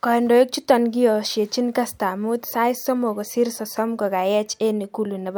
Kondoik chuton kiyoshechin kastab mut sait somok kosir sosom kokayech eng ikulu nebo